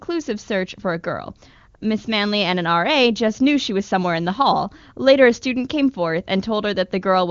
inconclusive search for a girl. Miss Manley and an RA just knew she was somewhere in the hall. Later, a student came forth and told her that the girl